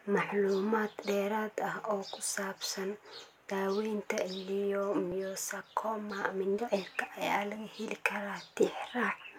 Macluumaad dheeraad ah oo ku saabsan daaweynta leiomyosarcoma mindhicirka ayaa laga heli karaa Tixraaca